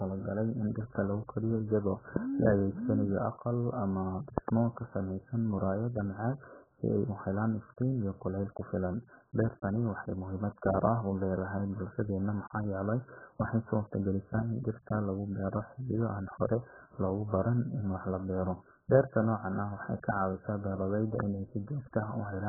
talagalay in dhirta lagu koriyo iyadoo la adeegsanayo aqal ama dhismo ka samaysan muraayad ama caag si ay u helaan iftiin iyo kulayl ku filan. Beertani waxay muhiimad gaar ah u leedahay bulshadeenna maxaa yeelay waxay suurtagelisaa in dhirta lagu beero xilliyo aan hore loogu baran in wax la beero. Beerta noocan ah waxay ka caawisaa beeraleyda in ay si joogto ah u helaan